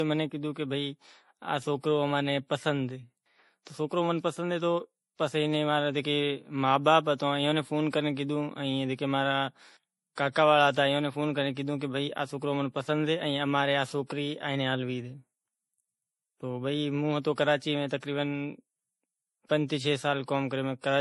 کیدہو کہ بھائی سوکرو ماں نیں پسند سے۔ موں کام کریو پانس سہہ سال کراچی